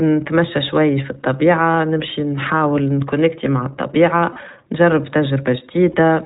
نتمى شويا فطبيعة نمشي نحاول نكونيكتي مع طبيعة نجرب تجربة جديدة